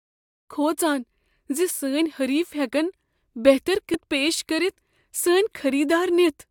بہٕ چھُس كھوژان زِ سٲنۍ حریف ہٮ۪كن بہتر قیمت پیش كرِتھ سٲنۍ خٔریدار نِتھ۔